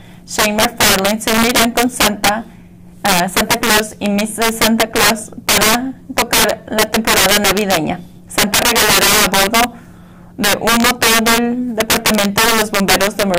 Shane McFarlane, se unirán con Santa Santa Claus y Miss Santa Claus para tocar la temporada navideña. Santa regalará a bordo de un motor del Departamento de los Bomberos de